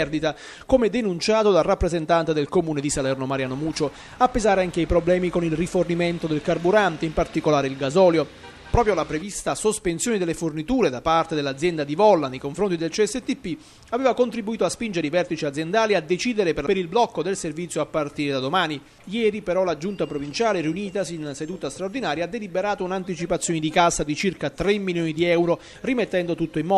perdita, come denunciato dal rappresentante del comune di Salerno Mariano Mucio, a pesare anche i problemi con il rifornimento del carburante, in particolare il gasolio proprio la prevista sospensione delle forniture da parte dell'azienda di Volla nei confronti del CSTP aveva contribuito a spingere i vertici aziendali a decidere per il blocco del servizio a partire da domani. Ieri però la giunta provinciale riunitasi in seduta straordinaria ha deliberato un'anticipazione di cassa di circa 3 milioni di euro rimettendo tutto in